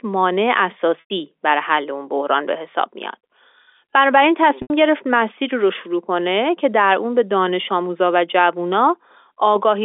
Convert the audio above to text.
مانع اساسی برای حل اون بحران به حساب میاد. بنابراین تصمیم گرفت مسیر رو شروع کنه که در اون به دانش آموزا و جوونا آگاهی